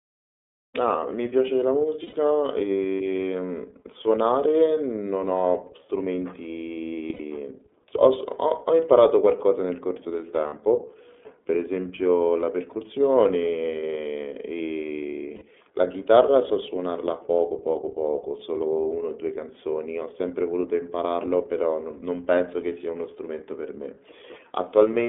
Ah, mi piace la musica e mm, suonare non ho strumenti... Ho, s- ho- ho imparato qualcosa nel corso del tempo, per esempio la percussione e la chitarra so suonarla poco, poco, poco, solo uno o due canzoni. Ho sempre voluto impararlo, però non non penso che sia uno strumento per me. Attualmente